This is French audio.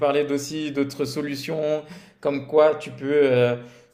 parler d'aussi d'autres solutions, comme quoi tu peux, euh, tu